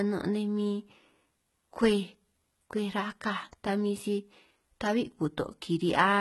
anan' nej min kwej kwej rakaj ta mi si ta'bi kuto' kiri'hia